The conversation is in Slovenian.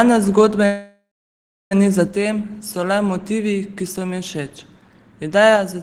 zgodbe ni za tem, so le motivi, ki so mi všeč, ideja za